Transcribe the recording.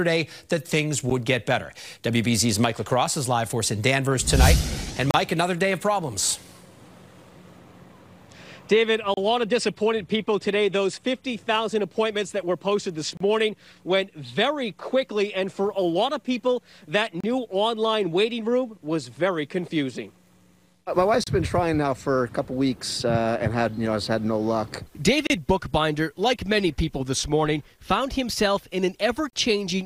that things would get better. WBZ's Mike LaCrosse is live for us in Danvers tonight. And Mike, another day of problems. David, a lot of disappointed people today. Those 50,000 appointments that were posted this morning went very quickly, and for a lot of people, that new online waiting room was very confusing. Uh, my wife's been trying now for a couple weeks uh, and had, you know, has had no luck. David Bookbinder, like many people this morning, found himself in an ever-changing